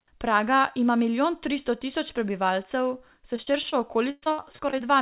Praga ima milijon tristo tisoč prebivalcev, s širšo okolico skoraj dva